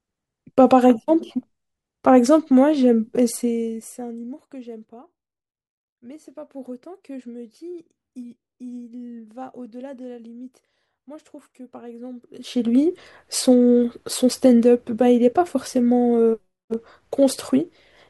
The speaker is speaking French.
Bah, par exemple... Par exemple, moi, j'aime, euh, c'est, c'est un humour que j'aime pas, mais c'est pas pour autant que je me dis il, il va au-delà de la limite. Moi, je trouve que, par exemple, chez lui, son, son stand-up, bah, il n'est pas forcément euh, construit.